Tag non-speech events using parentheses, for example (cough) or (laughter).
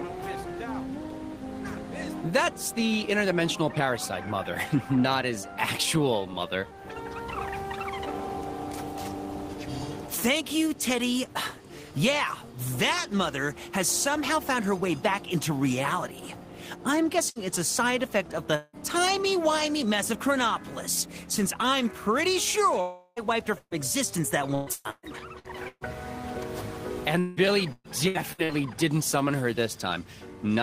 That's the interdimensional parasite mother, (laughs) not his actual mother. Thank you, Teddy. (sighs) Yeah, that mother has somehow found her way back into reality. I'm guessing it's a side effect of the timey-wimey mess of Chronopolis, since I'm pretty sure wiped her from existence that one time. And Billy definitely didn't summon her this time. Not